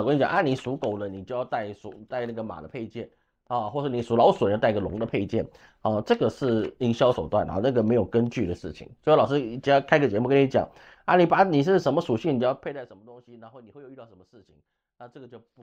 跟你讲啊，你属狗的，你就要带属带那个马的配件啊，或者你属老鼠要带个龙的配件啊，这个是营销手段，啊，那个没有根据的事情。所以老师只要开个节目跟你讲啊，你把你是什么属性，你就要佩戴什么东西，然后你会有遇到什么事情。那这个就不